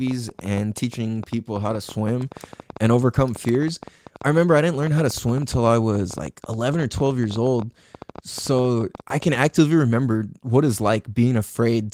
babies and teaching people how to swim and overcome fears. I remember I didn't learn how to swim till I was like 11 or 12 years old. So I can actively remember what it's like being afraid